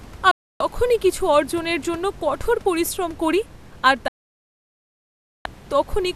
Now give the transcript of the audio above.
যখনই কিছু অর্জনের জন্য কঠোর পরিশ্রম করি আর তখনই